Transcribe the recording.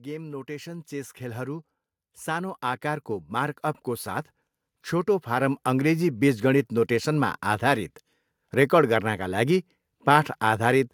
game notation chess खेलहरू सानो आकारको मार्कअपको साथ छोटो फारम अङ्ग्रेजी बीजगणित नोटेसनमा आधारित, रेकर्ड गर्नाका लागि पाठ आधारित